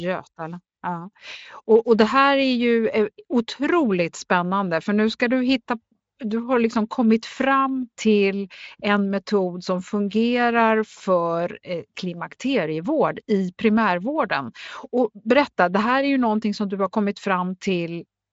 Götaland. Ja. Och, och det här är ju eh, otroligt spännande för nu ska du hitta du har liksom kommit fram till en metod som fungerar för eh, klimakterievård i primärvården. Och berätta, det här är ju någonting som du har kommit fram till